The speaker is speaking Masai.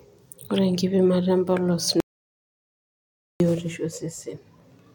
ore enkipimata empolos biotishu osesen